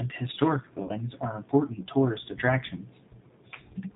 and historic buildings are important tourist attractions.